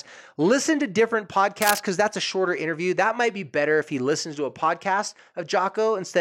Listen to different podcasts because that's a shorter interview. That might be better if he listens to a podcast of Jocko instead